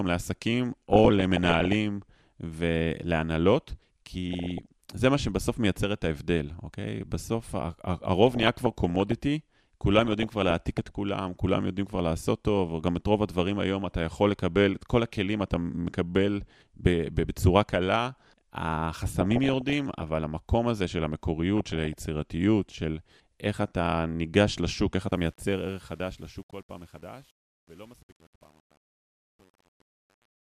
לעסקים או למנהלים ולהנהלות, כי זה מה שבסוף מייצר את ההבדל, אוקיי? בסוף הרוב נהיה כבר קומודיטי כולם יודעים כבר להעתיק את כולם, כולם יודעים כבר לעשות טוב, וגם את רוב הדברים היום אתה יכול לקבל, את כל הכלים אתה מקבל בצורה קלה. החסמים יורדים, אבל המקום הזה של המקוריות, של היצירתיות, של איך אתה ניגש לשוק, איך אתה מייצר ערך חדש לשוק כל פעם מחדש, ולא מספיק רק פעם אחת. כי כל הזמן השוק משתנה, אז